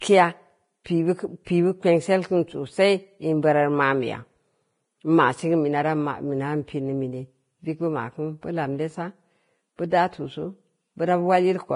sitkeya, pibu-pibu kpengsel kin sosai in bira reu ma’nbeya nma songu mena ran ma’n mena ran pin neu mene, vig bu ma’n, bu lam lesu bud aa tusu, bu dabu waly il keu